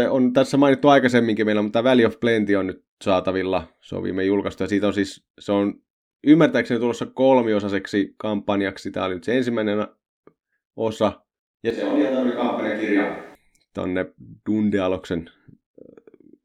on tässä mainittu aikaisemminkin meillä, mutta Valley of Plenty on nyt saatavilla. Se on viime julkaistu ja siitä on siis, se on ymmärtääkseni tulossa kolmiosaseksi kampanjaksi. Tämä oli nyt se ensimmäinen osa. Ja se on ihan tämmöinen kampanjakirja tuonne Dundealoksen äh,